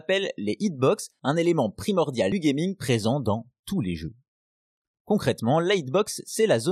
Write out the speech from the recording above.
appelle les hitbox, un élément primordial du gaming présent dans tous les jeux. Concrètement, la hitbox, c'est la